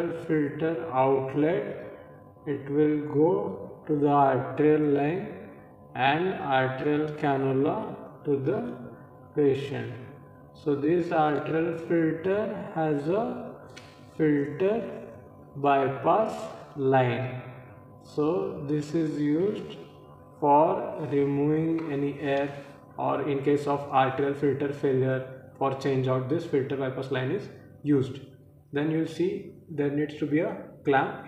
filter outlet it will go to the arterial line and arterial cannula to the patient. So this arterial filter has a filter bypass line. So this is used for removing any air or in case of arterial filter failure for change out this filter bypass line is used. Then you see there needs to be a clamp